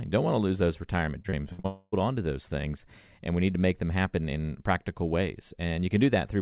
Don't want to lose those retirement dreams. We want on to those things and we need to make them happen in practical ways. And you can do that through